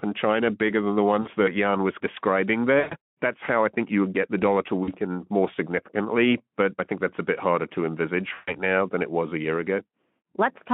and China, bigger than the ones that Jan was describing there, that's how I think you would get the dollar to weaken more significantly. But I think that's a bit harder to envisage now than it was a year ago. Let's